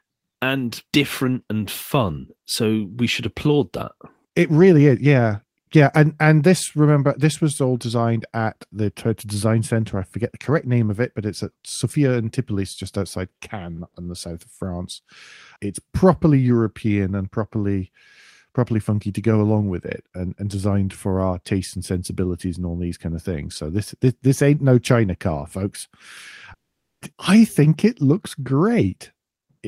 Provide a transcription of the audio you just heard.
and different and fun. So we should applaud that. It really is. Yeah. Yeah, and and this remember this was all designed at the Toyota Design Center. I forget the correct name of it, but it's at Sophia Antipolis, just outside Cannes, in the south of France. It's properly European and properly properly funky to go along with it, and, and designed for our tastes and sensibilities and all these kind of things. So this this this ain't no China car, folks. I think it looks great.